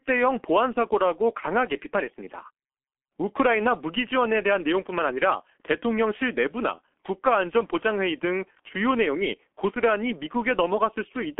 특대형 보안사고라고 강하게 비판했습니다. 우크라이나 무기 지원에 대한 내용뿐만 아니라 대통령실 내부나 국가안전보장회의 등 주요 내용이 고스란히 미국에 넘어갔을 수 있다는